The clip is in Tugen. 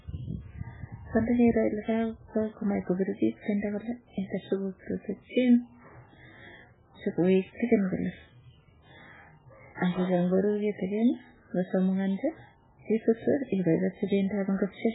ko ndekero ile kakomach kopiririt pendo kole inde supuk tutikin, sikoek teken kole. Akikany kochamukanchi isutu ipaipachi pendop ingokiekit.